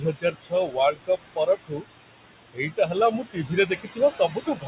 ଦୁଇହଜାରଛଅ world cup ପରଠୁ ଏଇଟା ହେଲା ମୁଁ ଟିଭିରେ ଦେଖିଥିବା ସବୁଠୁ ଭଲ